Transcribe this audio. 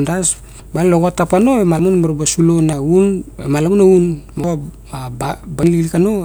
vandas ma loxotap ano malamun bara su no laun malamun aun moa bagain likilik ano